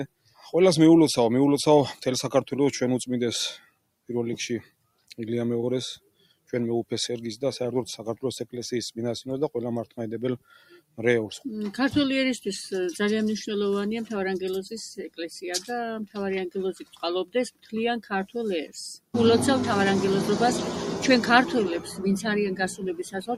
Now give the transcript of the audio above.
ყოველას მეულოცავ, მეულოცავ მთელ საქართველოს ჩვენ უწმინდეს პირველ რიგში ეგლია მეორეს ჩვენ მეუფე სერგის და საერთოდ საქართველოს ეკლესიის მინასინოს და ყველა მართმადებელ მრევლს. ქართული ერისთვის ძალიან მნიშვნელოვანია მთავარანგელოზის ეკლესია და მთავარანგელოზი ყალობდეს მთლიან ქართულ ერს. ულოცავ მთავარანგელოზობას ჩვენ ქართველებს, ვინც არიან გასულების საზღვარგარეთ,